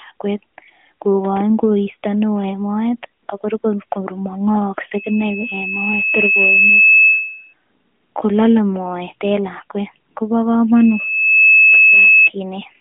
lakuet kokoin korista neoo en moet ih ako kor ko mang'akaei tor koime kolale maoet en lakuet ko ba kamanut chegab kinet.